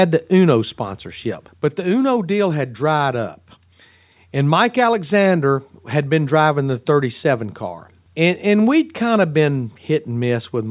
had the Uno sponsorship. But the Uno deal had dried up, and Mike Alexander had been driving the 37 car. And, and we'd kind of been hit and miss with